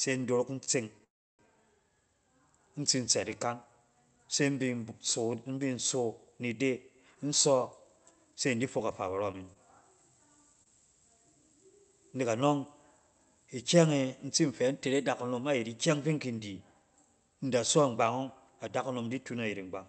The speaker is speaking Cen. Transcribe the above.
se in dorok in tseng in tsin tsɛt ikan se in bin sot, in bin so nide, insɔ se in di fok afaw irɔmin. Nek anɔng, ikyɛng e in tsin fɛ intere adakunom ayit ikyɛng fin kin di in da so mgbang ɔng, adakunom di tan ayit mgbang.